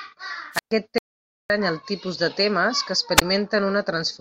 Aquest pertany al tipus de temes que experimenten una